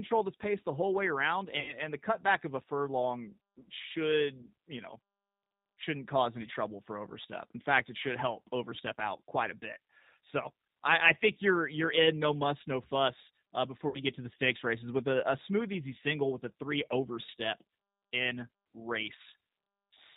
control this pace the whole way around, and, and the cutback of a furlong should, you know, shouldn't cause any trouble for Overstep. In fact, it should help Overstep out quite a bit. So I, I think you're you're in no muss, no fuss uh, before get to the stakes races with a, a smooth, easy single with a three overstep in race